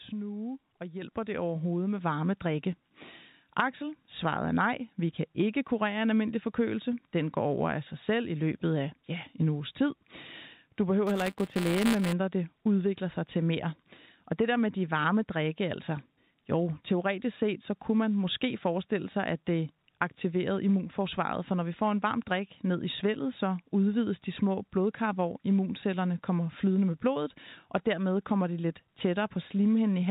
snue, og hjælper det overhovedet med varme drikke? Axel svarede nej, vi kan ikke kurere en almindelig forkølelse. Den går over af sig selv i løbet af ja, en uges tid. Du behøver heller ikke gå til lægen, medmindre det udvikler sig til mere. Og det der med de varme drikke altså. Jo, teoretisk set, så kunne man måske forestille sig, at det aktiveret immunforsvaret, for når vi får en varm drik ned i svældet, så udvides de små blodkar, hvor immuncellerne kommer flydende med blodet, og dermed kommer de lidt tættere på slimhinden i